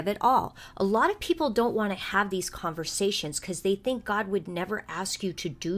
it all? A lot of people don't want to have these conversations because they think God would never ask you to do